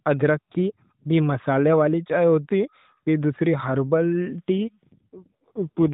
ادرک کی بھی، مصالحے والی چائے ہوتی پھر دوسری ہربل ٹی،